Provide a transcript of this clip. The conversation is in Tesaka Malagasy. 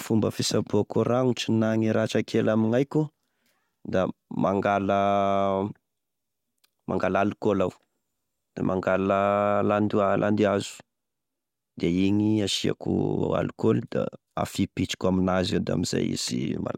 fomba fisaboako e rangotry na e ratra kely amign'aiko, da mangala mangala alcool aho, da mangala landia- landihazo, de igny asiako alcool da afipitriko aminazy eo da amizay izy